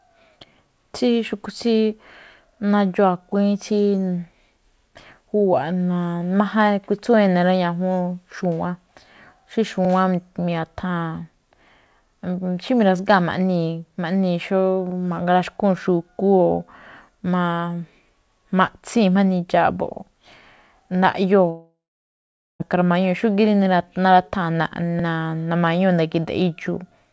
Tsí, xu̱kú tsí, nadxuun a̱kui̱ín, tsí júwa̱ꞌ máján kuitsúun ene̱ rá, ñajuun xu̱wán, xí xu̱wán ma̱ra̱tháa̱n, xí ma̱ra̱tháa̱n ma̱ꞌnii̱, ma̱ꞌnii̱, xóo ma̱ꞌga raxkúu̱n xu̱kú o maꞌtsii̱n jma̱á nindxa̱a̱ mbo̱ꞌ, ndaꞌyoo̱ na̱ka̱ ra̱ma̱ñuu̱ xúgíí rí na- naratháa̱n na- nagi̱da̱ꞌ idxu̱u̱.